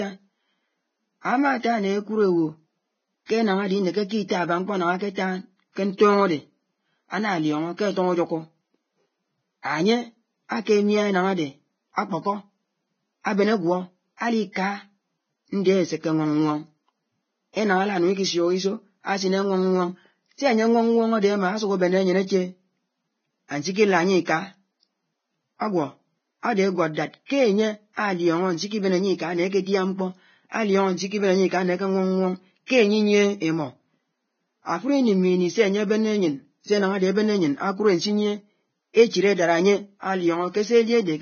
ámátá nẽ ékùd éwò ké énáñ ádé ínékéké itá ábá mkpò náñà ákétá ké ntùñó ádé, ánálióñó kétùñó ájùkù, ányé áké miá énáñ ádé. á kpókó ábén ágwó álíká ñdé eséké éñwóñ ñwón, énáñ álánùñ ikísùk ísò ásìn áñwóñ, ñwóñ, sé ányé wóñ ádé ámá ásùk ábéné ányén áché ánsíkílád ányé íká, ágwò ádé ágwód dát ké ányé á lióñó ánsíkí bén ányé íká né ákédiá mkpó, à lióñó ánsíkí bén ányé iká ná áké wóñ ñwóñ ké ányé íyié émó, áfùró íní mí ìnì sé ányé ányén, sé énáñ ádé ábéné ányén ákùd ánsíyie, échid ádád ányé á lióñó ké sélí ádé ké